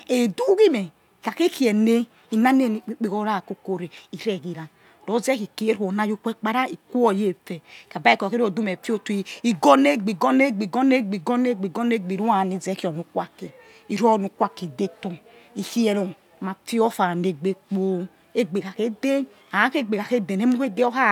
heh do ghi meh he kha khe khiene ina eni ne eni kpi peghor ra koko re ire ghi ra rawze khi kie rue oni ayukpekpa ra he quoyefe bike okhakhe ruroh di meh fio otor he gonia egbe gonia egbe he ru ha ni za khie onu ue aki he runu quie aki detor he khie raw ma fi o fa negbekpo egbethakhede ha khi egbekhi akhe de ha ste mu yor kha